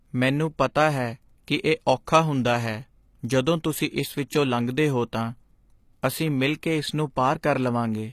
ਮੈਨੂੰ ਪਤਾ ਹੈ ਕਿ ਇਹ ਔਖਾ ਹੁੰਦਾ ਹੈ ਜਦੋਂ ਤੁਸੀਂ ਇਸ ਵਿੱਚੋਂ ਲੰਘਦੇ ਹੋ ਤਾਂ! ਅਸੀਂ ਮਿਲ ਕੇ ਇਸ ਨੂੰ ਪਾਰ ਕਰ ਲਵਾਂਗੇ।